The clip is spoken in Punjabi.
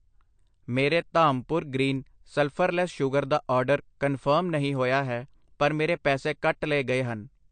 ਮੇਰੇ ਧਾਮਪੁਰ ਗ੍ਰੀਨ ਸਲਫਰਲੈੱਸ ਸ਼ੂਗਰ ਦਾ ਆਰਡਰ ਕਨਫਰਮ ਨਹੀਂ ਹੋਇਆ ਹੈ, ਪਰ ਮੇਰੇ ਪੈਸੇ ਕੱਟ ਲਏ ਗਏ ਹਨ।